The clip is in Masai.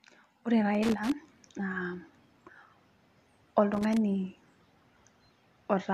Ore Raila naa oltung'ani otaa